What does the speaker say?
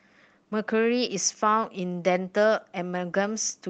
mercury is found in dental amalgams